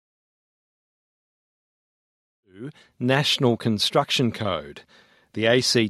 as Australia adopts the 2022 National Construction Code. The ACT